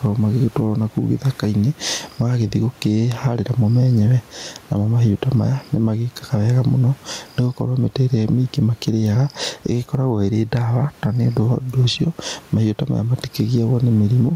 magĩgĩtwarwo na kũu gĩthaka-inĩ, magagĩthiĩ gukĩĩharĩra mo menyewe, namo mahiũ ta maya nĩ magĩgĩkaga wega mũno, nĩ gũkorwo mĩtĩ ĩrĩa mĩingĩ makĩrĩaga ĩgĩkoragwo ĩrĩ ndawa to nĩ ũndũ wa ũndũ ũcio, mahiũ ta maya matikĩgiagwo nĩ mĩrimũ,